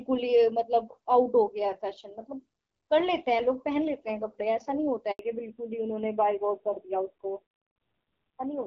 बिल्कुल ही मतलब आउट हो गया है फैशन मतलब कर लेते हैं लोग पहन लेते हैं कपड़े ऐसा नहीं होता कि बिल्कुल ही उन्होंने बायकॉट कर दिया उसको ऐसा नहीं